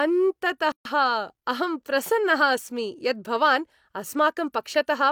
अन्ततः! अहं प्रसन्नः अस्मि यत् भवान् अस्माकं पक्षतः